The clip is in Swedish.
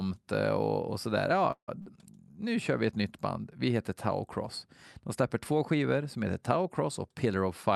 och, och sådär. Ja, nu kör vi ett nytt band. Vi heter Tau Cross. De släpper två skivor som heter Tau Cross och Pillar of